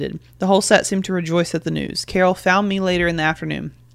The whole set seemed to rejoice at the news. Carol found me later in the afternoon.